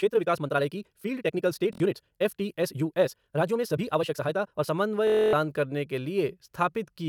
क्षेत्र विकास मंत्रालय की field technical states units FTSUs, राज्यों में सभी आवश्यक सहायता और समन्वय प्रदान करने के लिए स्थापित की